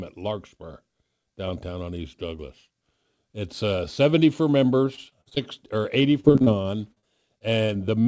at Larkspur, downtown on East Douglas. It's uh, 70 for members, six or 80 for non, and the